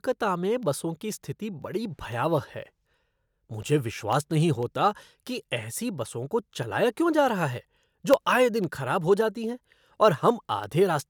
कोलकाता में बसों की स्थिति बड़ी भयावह है! मुझे विश्वास नहीं होता कि ऐसी बसों को चलाया क्यों जा रहा है जो आए दिन खराब हो जाती हैं, और हम आधे रास्ते